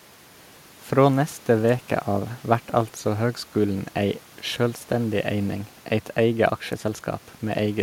Frå neste veke av vert altså høgskulen ei sjølvstendig eining, eit eige aksjeselskap med eige